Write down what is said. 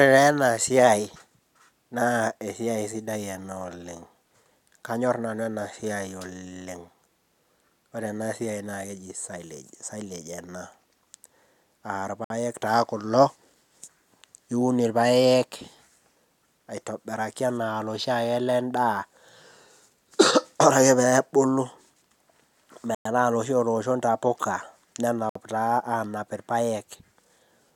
teena esiai naa esiai sidai ena oleng kanyorr nanu ena siai oleng ore ena siai naa keji silage arpayek taa kulo niun irpayek aitobiraki enaa iloshiake lendaa ore ake peebulu metaa iloshi otoosho intapuka nenap taa anap irpayek